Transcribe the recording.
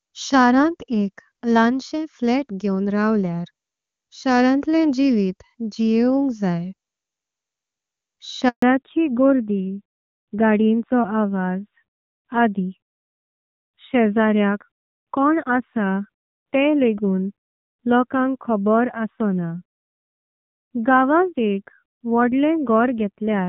शारांत एक ल्हांशे फ्लॅट घेऊन रावल्यार शारांतले जीवित। जियुंक जाई शाराचो गोरधी, घड्येन्चो आवाज, आदी। खेजारेंक कोण असा तेंम लगून लोकांक खबर असोना। गांवांत वक मोठलेम घर घेत्यार